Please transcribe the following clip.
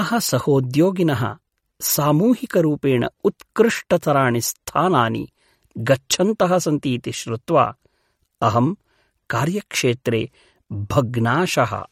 सहोद्योगिनः सामूहिकरूपेण उत्कृष्टतराणि स्थानानि गच्छन्तः सन्ति इति श्रुत्वा अहं कार्यक्षेत्रे भग्नाशः